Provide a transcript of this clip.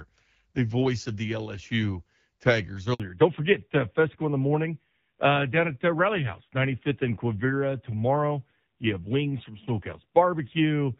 the voice of the LSU Tigers earlier. Don't forget uh, Fesco in the morning uh, down at uh, Rally House, 95th and Quivira tomorrow. You have wings from Smokehouse Barbecue. You